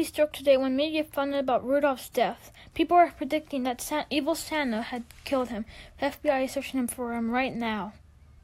struck today when media found out about Rudolph's death. People are predicting that San- evil Santa had killed him. The FBI is searching him for him right now.